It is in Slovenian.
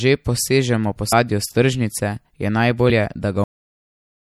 že posežemo po sadju s tržnice, je najbolje, da ga